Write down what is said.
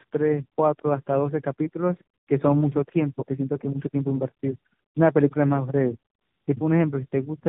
tres, cuatro, hasta doce capítulos, que son mucho tiempo, que siento que es mucho tiempo invertido. Una película es más breve. Tipo un ejemplo, si te gusta